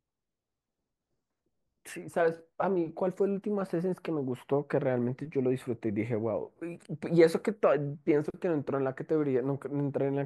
Sí, ¿sabes? A mí, ¿cuál fue el último Assassin's que me gustó, que realmente yo lo disfruté y dije, wow? Y, y eso que to- pienso que no entró en la categoría, nunca no entré en la